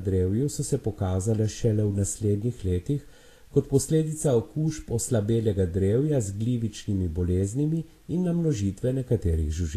drevju so se pokazale šele v naslednjih letih kot posledica okužb oslabelega drevja z glivičnimi boleznimi in namnožitve nekaterih